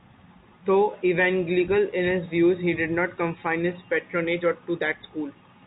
Though Evangelical in his views he did not confine his patronage to that school.